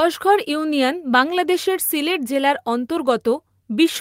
Dashghar union বাংলাদেশের সিলেট জেলার অন্তর্গত